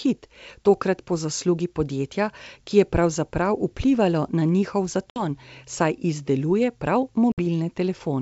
hit, tokrat po zaslugi podjetja, ki je pravzaprav vplivalo na njihov zaton, saj izdeluje prav mobilne telefone.